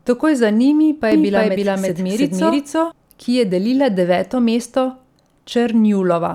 Takoj za njimi pa je bila med sedmerico, ki je delila deveto mesto, Černjulova.